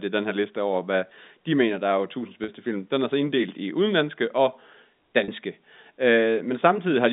det, den her liste over, hvad de mener, der er jo tusinds bedste film. Den er så inddelt i udenlandske og danske. Øh, men samtidig har